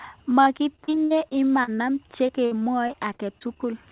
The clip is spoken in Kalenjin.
Makitinye imanan chengemwae angetugul.